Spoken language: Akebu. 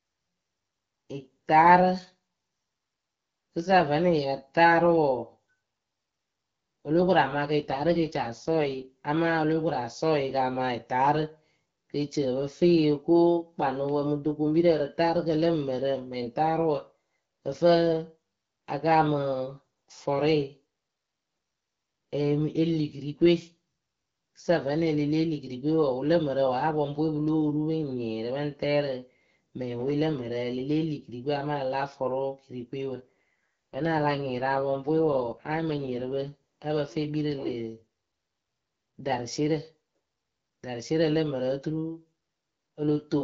yɨ taarɨ. kɨsa vǝ́nɨŋ ya taarɨ wɔɔ, o lóo koru a maa kɨ yɨ taarɨ kɨ e ci asɔɔ yɨ, amaa o lóo koru asɔɔ yɨ kɨ a maa yɨ taarɨ kɨ e ci ǝ pǝ fɨ yɨ o ko kpanɨwǝ mɨ ɖokoŋpirǝ ǝrɨtaarɨkǝ lǝ mǝrǝ mɛŋtaarɨwǝ ǝ fǝǝ a ka amɨ fɔrɩɩ ee mɨ e li kɨrikɨwe kɨsa vǝ́nɨŋ e le lée li kɨrikɨwe wɔɔ, wɨlǝ mǝrǝ wǝ́ apɔŋpɨwe pɨ lóo ru pɨ ŋ nyɩɩrɩ pɨ ŋ tɛɛ rɨ mɛŋwe lǝ mǝrǝ e le lée li kɨrikɨwe amaa a ya láa fɔrʊ kɨrikɨwe wǝ. Vǝ́nɨŋ a la nyɩɩrɩ apɔŋpɨwe wɔɔ, áa mɨ nyɩɩrɩ pɨ ǝ́ǝ pǝ fɨ e kpii rɨ ee ɖarɨsierǝ ɖarɨsierǝ lǝ mǝrǝ oturuu o lo toŋ,